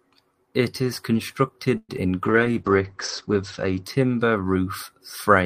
It is constructed in grey bricks with a timber roof frame.